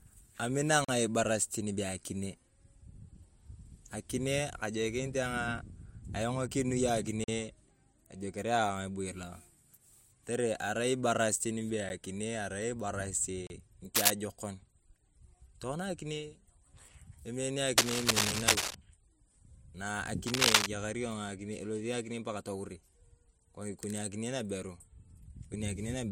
Amina ayong ibarasit ne bee akinee. Akinee ajokinit ayong aah ayong kiinu ayong akinee, ejoker ayong eboyer. Kotere arai ibarasit ni bee akinee, arai ibarasit niajokon. Tokona akinee, eminence akinee emenene hawi na akinee iyakar yong, elosi akinee pakaa touri ikoni akinee na aberu.